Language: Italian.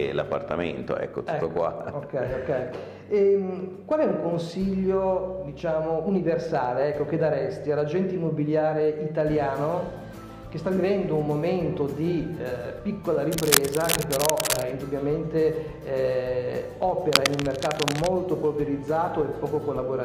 l'appartamento, ecco tutto ecco, qua. Ok, ok. E, ehm, qual è un consiglio, diciamo, universale ecco, che daresti all'agente immobiliare italiano che sta vivendo un momento di eh, piccola ripresa che però eh, indubbiamente eh, opera in un mercato molto polverizzato e poco collaborativo.